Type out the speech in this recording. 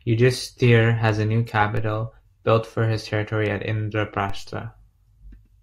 Yudhishthira has a new capital built for this territory at Indraprastha.